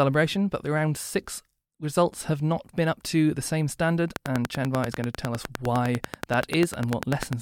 celebration, but the round six results have not been up to the same standard, and Chendwa is going to tell us why that is and what lessons